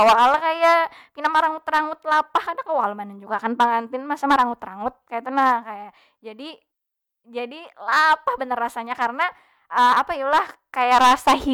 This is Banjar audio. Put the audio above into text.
kawa kalo kaya pina merangut- rangut lapah. Kada kawa lo manunjuk akan pengantin masa merangut- rangut kaytu nah ai. Jadi- jadi lapah banar rasanya karna apa yu lah? Kaya rasa